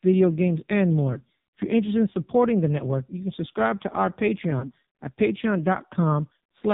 video games, and more. If you're interested in supporting the network, you can subscribe to our Patreon at patreon.com slash